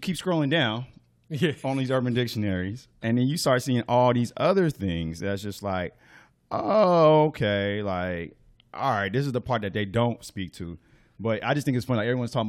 keep scrolling down yeah. on these urban dictionaries, and then you start seeing all these other things that's just like, oh, okay, like, all right, this is the part that they don't speak to. But I just think it's funny. Like everyone's talking